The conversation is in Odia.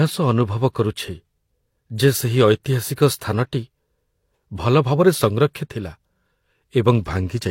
ନିରାଶ ଅନୁଭବ କରୁଛି ଯେ ସେହି ଐତିହାସିକ ସ୍ଥାନଟି ଭଲ ଭାବରେ ସଂରକ୍ଷିତ ନଥିଲା ଏବଂ ଭାଙ୍ଗିଯାଇଥିଲା